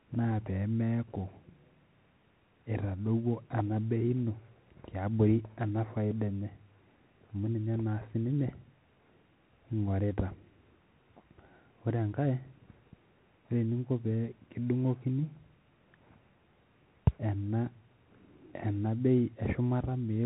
na pemeaku etadowuo enabei ino tiabori enafaida enye amu ninye na sininye ingorita ore enkae ore eninko pekitudungokini enabei eshumata meeu